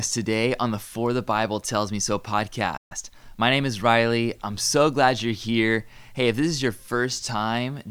us today on the For the Bible Tells Me So podcast. My name is Riley. I'm so glad you're here. Hey, if this is your first time